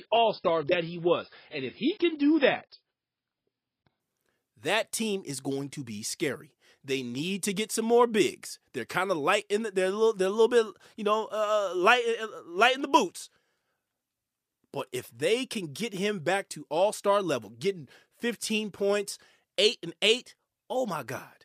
all star that he was. And if he can do that, that team is going to be scary. They need to get some more bigs. They're kind of light in the, they're a little they're a little bit you know uh, light uh, light in the boots. But if they can get him back to all star level, getting 15 points, eight and eight, oh my God,